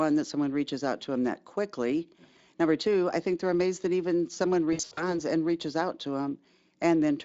one, that someone reaches out to them that quickly. Number two, I think they're amazed that even someone responds and reaches out to them and then